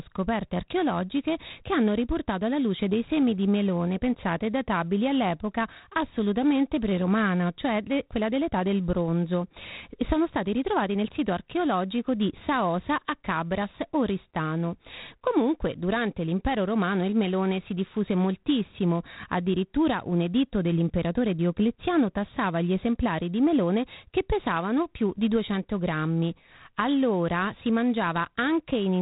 scoperte archeologiche che hanno riportato alla luce dei semi di melone pensate databili all'epoca assolutamente preromana, cioè de- quella dell'età del bronzo. Sono stati ritrovati nel sito archeologico di Saosa a Cabras, Oristano. Comunque, durante l'impero romano il melone si diffuse moltissimo, addirittura un editto dell'imperatore Diocleziano tassava gli esemplari di melone che pesavano più di 200 grammi. Allora si mangiava anche in